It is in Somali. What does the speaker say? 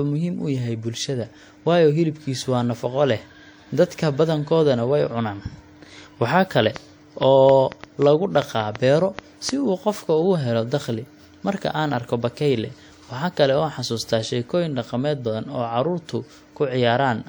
muhiim u yahay bulshada, waayo hilibkiisu waa nafaqo leh, dadka badankoodna way cunaan. Waxa kale oo lagu dhaqaa beero si uu qofku uga helo dakhli. Marka aan arko bakayle, waxa kale oo aan xasuustaa sheekooyin dhaqameed badan oo caruurtu ku ciyaaraan